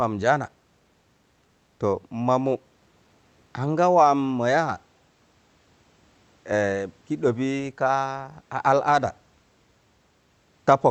waam njaana to mamụ anga waam mọyaa kị ɗọbị kaa a alada tapọ